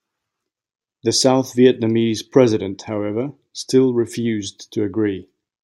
The South Vietnamese president, however, still refused to agree.